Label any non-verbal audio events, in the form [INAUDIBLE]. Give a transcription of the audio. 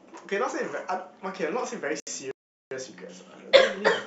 [NOISE] okay not say very okay I'm not say very serious regrets lah I don't really have